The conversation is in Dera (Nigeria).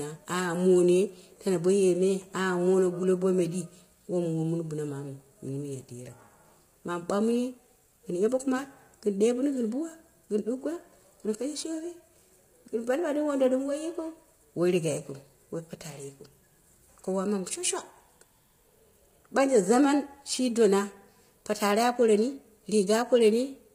agh moone tano bo yeme, angh moon er gule bome ɗii wom wo bina mamuu mini miya derau. Mamu ɓaumuni, mi ɨn yambe kumat gɨn dee buni gɨn buwa gɨn dɨu gwa, gɨn kashi shoowi gɨn ɓalma ɗɨm. Wondo wai yikiu, woi riga yikiu, woi patari yi kiu, aka wamu shwa shwa ɓanje zaman shi donna patari poreni, riga a pore ni,